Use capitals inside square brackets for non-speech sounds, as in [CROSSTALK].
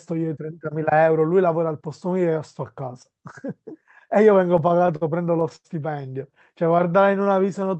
io i 30.000 euro, lui lavora al posto mio e io sto a casa. [LAUGHS] E io vengo pagato, prendo lo stipendio cioè guardare in una visione